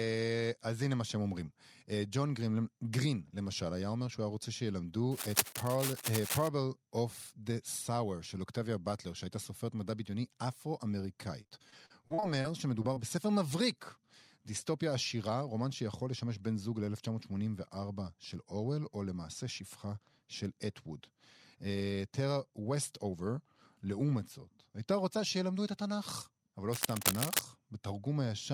אה, אז הנה מה שהם אומרים. אה, ג'ון גרין, למשל, היה אומר שהוא היה רוצה שילמדו את פרבל אה, אוף דה סאואר של אוקטביה באטלר, שהייתה סופרת מדע בדיוני אפרו-אמריקאית. הוא אומר שמדובר בספר מבריק. דיסטופיה עשירה, רומן שיכול לשמש בן זוג ל-1984 של אורוול, או למעשה שפחה של אתווד. טרה ווסט אובר, לעומת זאת, הייתה רוצה שילמדו את התנ"ך. אבל לא סתם תנ"ך, בתרגום הישן